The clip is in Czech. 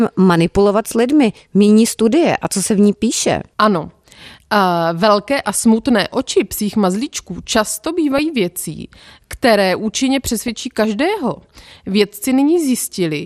manipulovat s lidmi, míní studie a co se v ní píše. Ano, a velké a smutné oči psích mazlíčků často bývají věcí, které účinně přesvědčí každého. Vědci nyní zjistili,